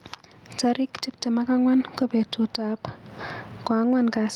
Tarin tuptem ak angwan ko betutab ko angwan